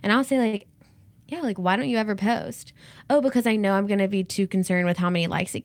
and i'll say like yeah like why don't you ever post oh because i know i'm going to be too concerned with how many likes it